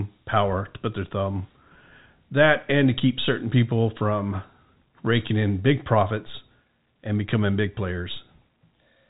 power to put their thumb that and to keep certain people from raking in big profits and becoming big players.